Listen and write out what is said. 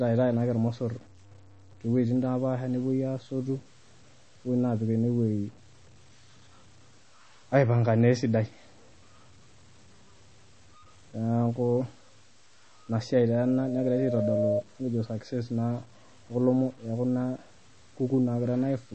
naa ake irmosor tooweitin naapasha nupuoi asotu nepuoi naa aapik ene wei aipanka naa esidai neeku ina siai taa ena negirai tii aitodolu success naa ee kulo mosor oo kuna kukun naagira naayi aifuga